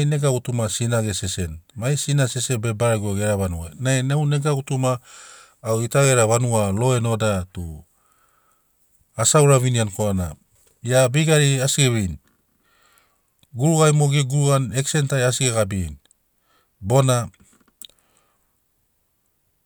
nega gutuma sin age seseni mai sina sese be barego ger vanugai nai au nega gutuma au gita gera vanuga lo en oda tu asi a ura viniani korana gia veigari asi ge veini gurugai mo ge gurugani eksen tari asi ge gabirini bona.